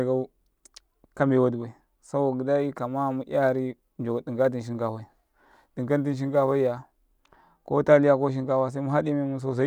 makau kamewa ɗ iba sabokau gi ɗ ai kama mu'yari n ɗ oka ɗ inkatum shinkafai ɗ din katum shinkafaiya ko taliya ko shin ka fay se mu ha ɗ e mrtum sosai